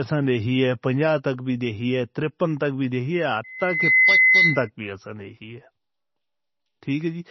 اَساں رہی ہے۔ پنجاب تک وی دیکھی ہے، ترپن تک وی دیکھی ہے، آج تک دے پچپن تک وی اَساں رہی ہے۔ ٹھیک ہے جی